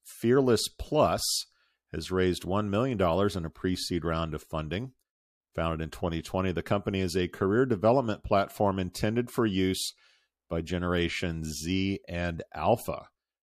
Fearless Plus has raised $1 million in a pre seed round of funding. Founded in 2020, the company is a career development platform intended for use by Generation Z and Alpha.